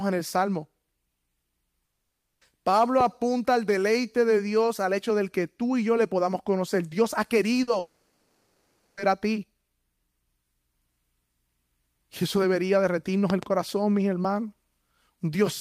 en el Salmo. Pablo apunta al deleite de Dios, al hecho del que tú y yo le podamos conocer. Dios ha querido a ti. Y eso debería derretirnos el corazón, mis hermanos. Un Dios